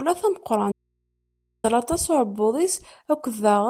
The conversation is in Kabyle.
tameqqrant, aṭas uɛebbuḍ-is akked daɣen